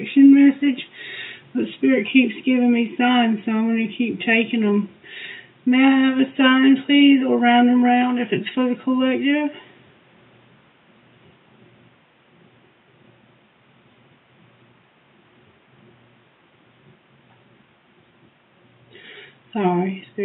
prediction message, but Spirit keeps giving me signs, so I'm going to keep taking them. May I have a sign, please, or round and round if it's for the collective? Sorry,